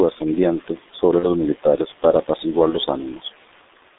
ascendiente sobre los militares para apaciguar los ánimos.